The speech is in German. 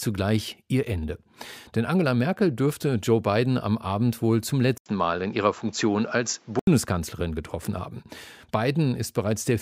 zugleich ihr Ende. Denn Angela Merkel dürfte Joe Biden am Abend wohl zum letzten Mal in ihrer Funktion als Bundeskanzlerin getroffen haben. Biden ist bereits der